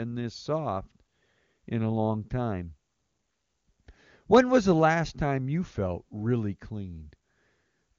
this soft in a long time. When was the last time you felt really clean?